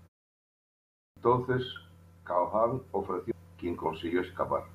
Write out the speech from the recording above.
Entonces, Cao Ang ofreció quien consiguió escapar.